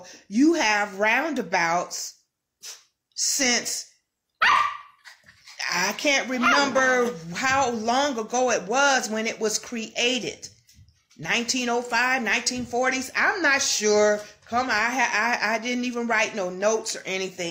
you have roundabouts since I can't remember how long ago it was when it was created. 1905, 1940s. I'm not sure. Come, I, I I didn't even write no notes or anything.